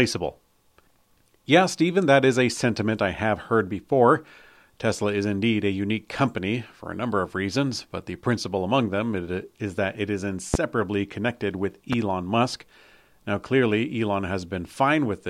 replaceable. Yeah, Stephen, that is a sentiment I have heard before. Tesla is indeed a unique company for a number of reasons, but the principal among them is that it is inseparably connected with Elon Musk. Now, clearly, Elon has been fine with